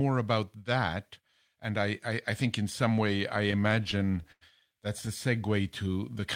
more about that? And I, I, I think in some way I imagine that's a segue to the